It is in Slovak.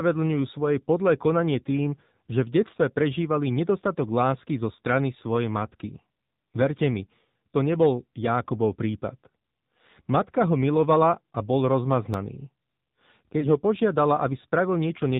ospravedlňujú svoje podlé konanie tým, že v detstve prežívali nedostatok lásky zo strany svojej matky. Verte mi, to nebol Jákobov prípad. Matka ho milovala a bol rozmaznaný. Keď ho požiadala, aby spravil niečo